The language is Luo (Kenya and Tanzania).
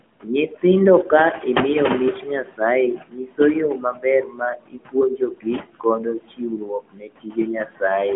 Nyithindo ka imiyo mich Nyasaye nyiso yoo maber ma ipuonjogi godo chiwruok ne tije Nyasaye.